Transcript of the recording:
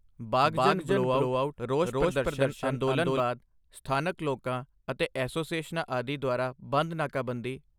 Baghjan blowout, ਰੋਸ ਪ੍ਰਦਰਸ਼ਨ ਅੰਦੋਲਨ ਬਾਅਦ ਸਥਾਨਕ ਲੋਕਾਂ ਅਤੇ ਐਸੋਸੀਏਸ਼ਨਾਂ ਆਦਿ ਦੁਆਰਾ ਬੰਧ ਨਾਕਾਬੰਦੀ